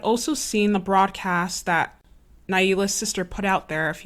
also seen the broadcast that Nailah's sister put out there a few